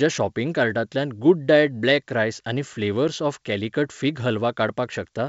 Shopping कार्टांतल्यान good diet black rice आनी flavours of Calicut fig halwa काडपाक शकता?